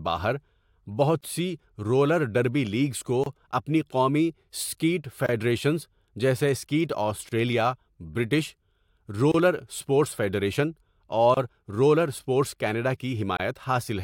باہر، بہت سی رولر ڈربی لیگز کو اپنی قومی سکیٹ فیڈریشنز، جیسے skate Australia, British roller sports federation, اور رولر اسپورٹس کینیڈا کی حمایت حاصل